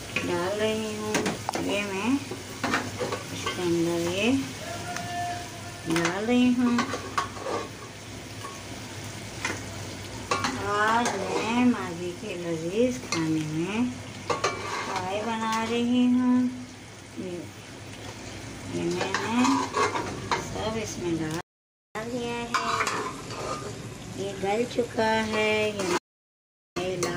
डाल रही हूँ ये मैं इसके अंदर ये डाल रही हूँ आज मैं माजी के लजीज खाने में पाए बना रही हूँ ये, ये मैंने सब इसमें डाल दिया है ये गल चुका है ये पाए